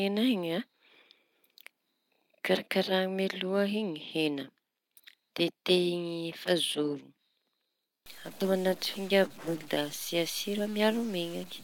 iñy a! Karakaraiñao mialoha e ny heña da tetehy efazoro ahia añaty finga bôly da asia sira miaro menaky.